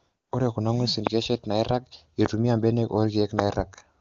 Ore kuna ngwesi keshet neirag etumia mbenek o kiek nairagita.